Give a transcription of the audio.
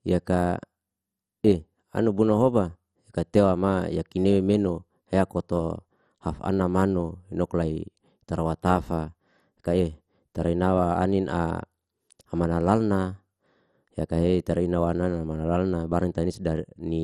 Yaka anu buna hoba yak te wama yakin'e menu yak koto hafa ana manu nok lai tar watafa, tari nawa anin amana lalna, yaka he tarina wanana mana lalna barang tanis ni